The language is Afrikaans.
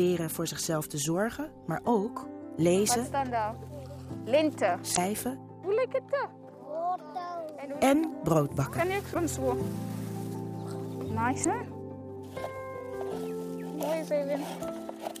leren voor zichzelf te zorgen, maar ook lezen, linten, schrijven. Hoe lekker dat? En brood bakken. En ik rollen zo. Nice, hè? Mooi, Zeven.